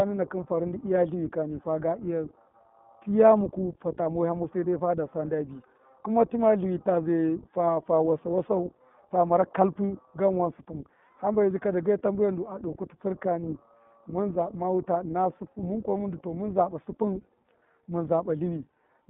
nu nuna kṫn fa rṫn dṫ iya ltṫwṫ kani faga iya tiya muku fa tama wihamu saidai fada sa da bi, kuma tima ltṫwṫ ta zai hu wasa wasau fa mara kalpṫ gan wan sṫpṫn hamba zai jika dage tamtaiwan a doo kuti tsṫr kani mun zatṫ ma wuta, mun kuma mun du mun zabṫ sṫpṫn mun zaba ltṫwṫ,